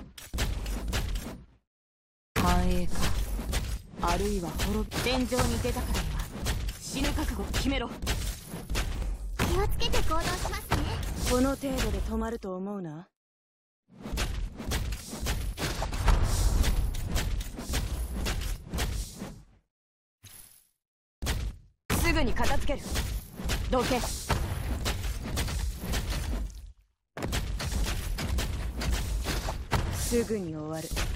繁栄かあるいは滅び戦場に出たからよ死ぬ覚悟決めろ気をつけて行動しますねこの程度で止まると思うなすぐに片付けるどけすぐに終わる